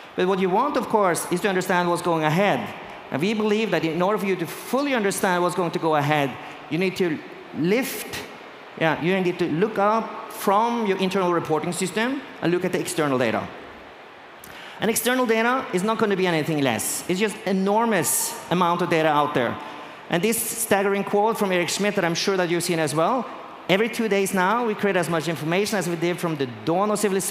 But what you want, of course, is to understand what's going ahead. And we believe that in order for you to fully understand what's going to go ahead, you need to lift. Yeah, you need to look up from your internal reporting system and look at the external data. And external data is not going to be anything less. It's just enormous amount of data out there. And this staggering quote from Eric Schmidt that I'm sure that you've seen as well, every two days now, we create as much information as we did from the dawn of